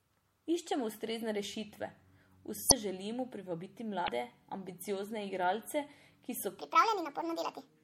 Iščemo ustrezne rešitve, v želimo privabiti mlade, ambiciozne igralce, ki so pripravljeni naporno delati.